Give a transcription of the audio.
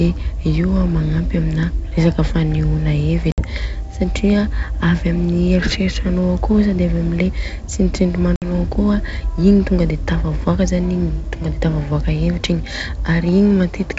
de Io an matetika an magnampy amina fanehona hevitra, satria avy amin'ny eritrertra anô akô de avy amle tsindritsindry mandrinô ako a, Igny tonga de tafavoaka zany Igny Tonga de tafavoaka evitra Igny.. ary ign matetika